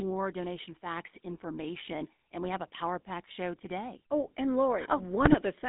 more donation facts information and we have a Power Pack show today. Oh, and Lori, oh. one other thing